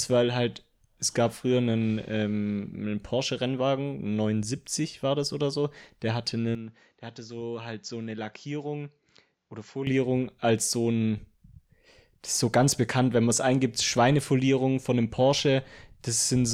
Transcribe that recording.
weil halt, es gab früher einen, ähm, einen Porsche-Rennwagen, 79 war das oder so, der hatte einen, der hatte so halt so eine Lackierung oder Folierung als so ein, das ist so ganz bekannt, wenn man es eingibt, Schweinefolierung von einem Porsche, das sind